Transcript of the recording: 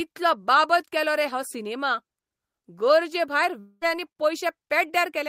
कितलो बाबत केलो रे हो सिनेमा. गरजेभायर आनी पयशे पेड्ड्यार केले